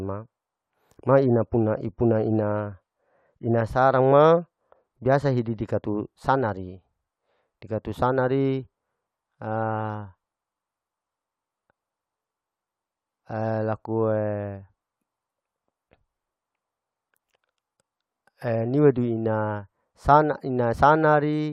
ma ina ipuna-ipuna ina-ina sarang ma biasa hidi dikkatu sanari, dikatu sanari laku niwedu ina sana-ina sanari